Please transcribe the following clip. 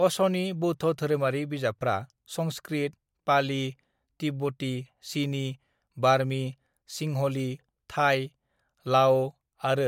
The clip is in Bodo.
"अशनि बौद्ध धोरोमारि बिजाबफ्रा संस्कृत, पाली, तिब्बती, चीनी, बार्मी, सिंहली, थाई, लाओ आरो